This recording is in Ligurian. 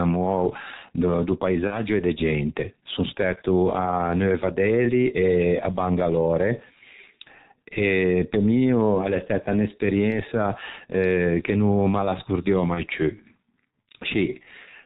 innamoou do paisaggio e de gente. Son stæto à Neuva Dehli e à Bangalore e pe mi a l'é stæta unn'esperiensa eh che no me l'ascordiò mai ciù. Scì,